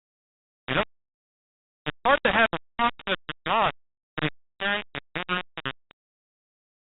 You don't, it's hard to have a concept of God that He's caring and generous and attentive